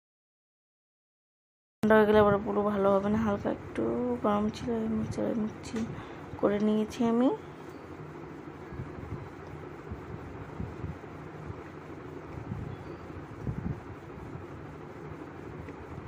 ঠান্ডা হয়ে গেলে আবার পুরো ভালো হবে না হালকা একটু গরম ছিল মিক্সার মিক্সি করে নিয়েছি আমি